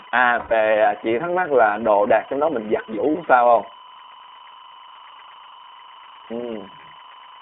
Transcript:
à về à, chị thắc mắc là đồ đạc trong đó mình giặt giũ sao không Ừ,